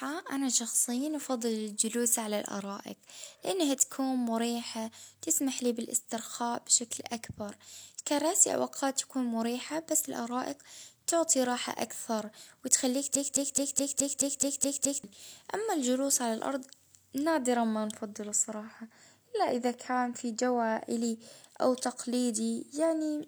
نفضل إني نجعمس عليها صالون مريح هلبا خاصة إذا كان قعدتي